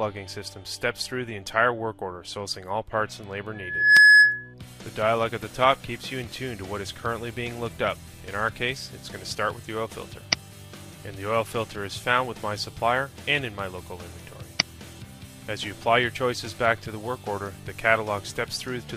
system steps through the entire work order, sourcing all parts and labor needed. The dialog at the top keeps you in tune to what is currently being looked up. In our case, it's going to start with the oil filter. And the oil filter is found with my supplier and in my local inventory. As you apply your choices back to the work order, the catalog steps through to